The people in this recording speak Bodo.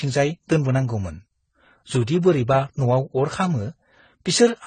उनथिंजाय दोनबोनांगौमोन। जुदि बोरैबा न'आव अर खामो, बिसोर